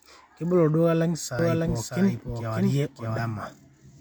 kebolo olduka lang saai pooki kewarie o dama